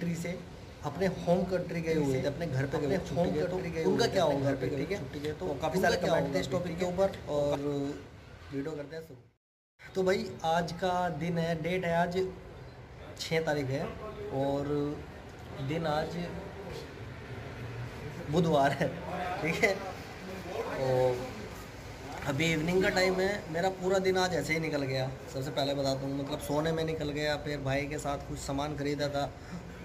country से अपने home country गए हुए थे अपने घर पे गए हुए थे छुट्टी गए तो उनका क्या होगा अभी ठीक है तो काफ़ी सारे कमेंट थे इस टॉपिक के ऊपर और वीडियो करते हैं शुरू तो भाई आज का दिन है डेट है आज छः तारीख है और दिन आज बुधवार है ठीक है और अभी इवनिंग का टाइम है मेरा पूरा दिन आज ऐसे ही निकल गया सबसे पहले बताता हूँ मतलब सोने में निकल गया फिर भाई के साथ कुछ सामान खरीदा था